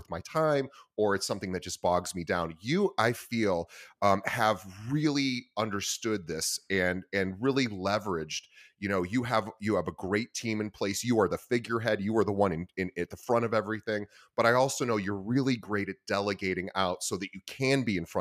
my time or it's something that just bogs me down. You, I feel, um, have really understood this and and really leveraged. You know, you have you have a great team in place. You are the figurehead. You are the one in, in at the front of everything. But I also know you're really great at delegating out so that you can be in front